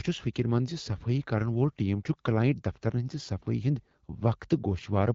چھس فکر مند ز صفٲیی کرن وول ٹیم چھ کلاینٛٹ دفترن ہنٛز صفٲیی ہند وقتگوشوارٕ